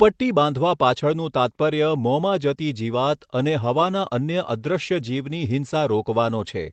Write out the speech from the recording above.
મુહપટ્ટી બાંધવા પાછળનું તાત્પર્ય મોંમાં જતી જીવાત અને હવાના અન્ય અદ્રશ્ય જીવની હિંસા રોકવાનો છે.